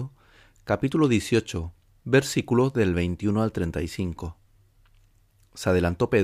capítulo 18, versículos del 21 al 35. Se adelantó Pedro